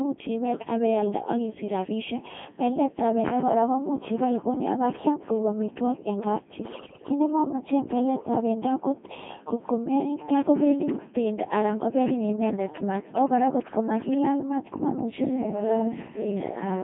komuch ibel ak kealda ak isich rabiishek, beletab bendo komuch ibel ak kiam koek amitwogik eng kapchi. Kit ne mamache beletab ko ngomeribgei kobelin bendo anan kobelin inendet maat ako kora ngo makilal mat komemuch ine kolal bendo anan